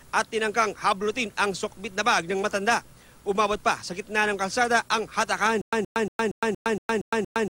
at tinangkang hablutin ang sukbit na bag ng matanda. Umabot pa sa gitna ng kalsada ang hatakan.